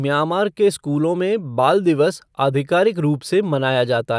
Myanmar के स्कूलों में बाल दिवस आधिकारिक रूप से मनाया जाता